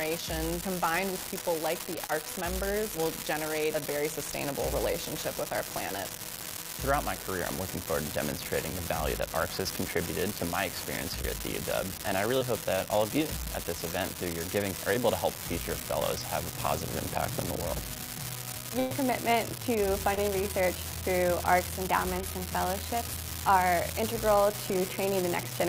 generations combined with people like the ARCS members will generate a very sustainable relationship with our planet. Throughout my career, I'm looking forward to demonstrating the value that ARCS has contributed to my experience here at the UW, and I really hope that all of you at this event, through your giving, are able to help future fellows have a positive impact on the world. Your commitment to funding research through ARCS, endowments, and fellowships are integral to training the next